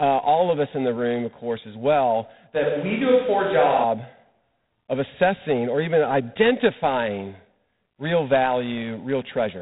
uh, all of us in the room, of course, as well, that we do a poor job of assessing or even identifying real value, real treasure